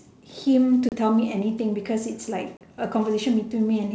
him to tell me anything because it's like a conversation between me and